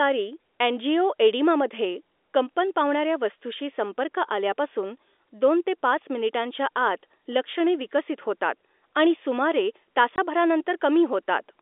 अँजिओएडिमामध्ये, कंपन पावणाऱ्या वस्तूशी संपर्क आल्यापासून दोन ते पाच मिनिटांच्या आत लक्षणे विकसित होतात आणि सुमारे तासाभरानंतर कमी होतात.